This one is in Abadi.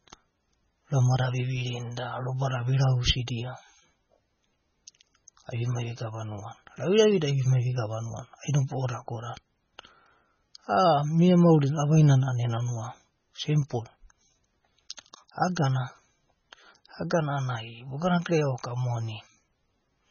Rama da vivirinida. roba da virausia, ai vimai vigana ruma. Raviravi da ai vimai vigana vanuana. ai nebo’o da ago dada. A’a mia mauri na avai nana a’anana enoa va simpol. iagana. iagana vogana gerea voka anana moni